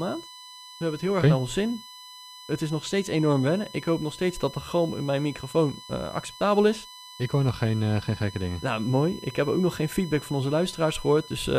maand. We hebben het heel erg okay. naar ons zin. Het is nog steeds enorm wennen. Ik hoop nog steeds dat de galm in mijn microfoon eh, acceptabel is. Ik hoor nog geen, eh, geen gekke dingen. Nou, mooi. Ik heb ook nog geen feedback van onze luisteraars gehoord. Dus uh,